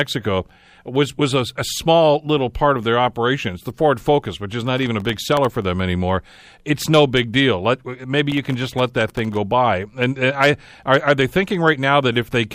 Mexico was was a, a, small little part of their operations. The Ford Focus, which is not even a big seller for them anymore, it's no big deal. Let, maybe maybe you can just let that thing go by. And, uh, I are, are, they thinking right now that if they